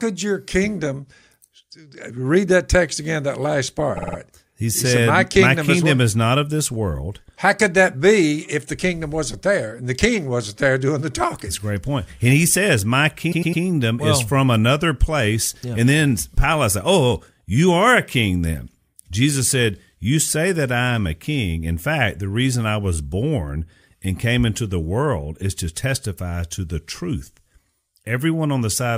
could your kingdom? Read that text again, that last part. He said, he said My kingdom, my kingdom is, is, not of this world. How could that be if the kingdom wasn't there and the king wasn't there doing the talking? That's a great point. And he says, My kingdom well, is from another place. Yeah. And then Pilate said, Oh, you are a king then. Jesus said, You say that I am a king. In fact, the reason I was born and came into the world is to testify to the truth. Everyone on the side